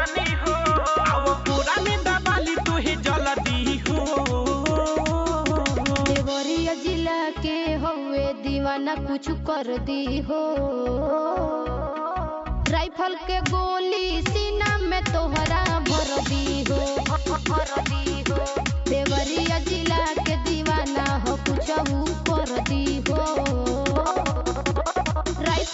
जिला के हवे दीवाना कुछ कर दी हो राइफल के गोली सीना में तोहरा भर दी हो भर दी